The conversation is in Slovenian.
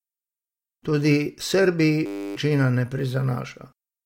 Tudi Srbiji vročina ne prizanaša.